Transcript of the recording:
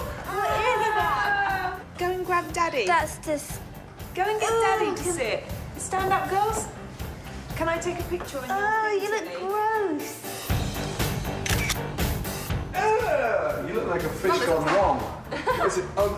What is that? Go and grab Daddy. That's just... Go and get oh, Daddy to sit. Stand up, girls. Can I take a picture of you Oh, you look gross. Uh, you look like a fish gone wrong. is it... Um,